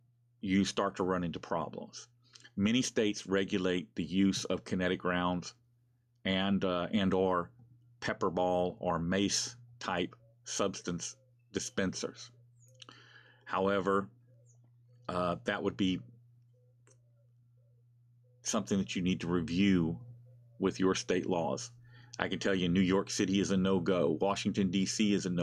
you start to run into problems. Many states regulate the use of kinetic rounds and uh, and or pepper ball or mace type substance dispensers. However, uh, that would be something that you need to review with your state laws. I can tell you New York City is a no go, Washington, D.C. is a no